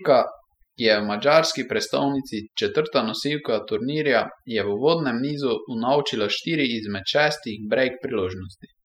ki je v madžarski prestolnici četrta nosilka turnirja, je v uvodnem nizu unovčila štiri izmed šestih brejk priložnosti.